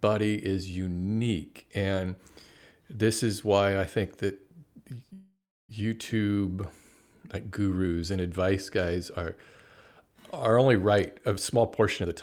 is unique. And this is why I think that YouTube like gurus and advice guys are are only right a small portion of the